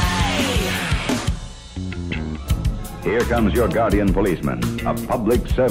Here comes your guardian policeman, a public servant